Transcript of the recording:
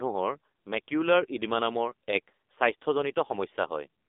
মানুহৰ macular oedema নামৰ এক স্বাস্থ্যজনিত সমস্যা হয়।